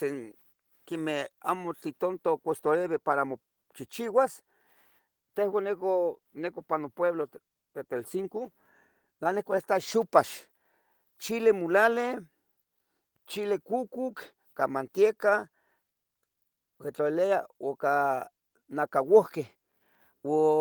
quemeh amo tanto costariui para mochihchiuas, tehan nican ipan topueblo Teteltzinco nah nicuelita xopas, chile molali, chile cucoc, ca matieca tlalilia ica nacabuhqueh o